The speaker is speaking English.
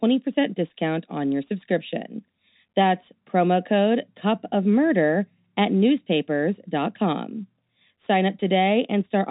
20% discount on your subscription. That's promo code Cup of Murder at newspapers.com. Sign up today and start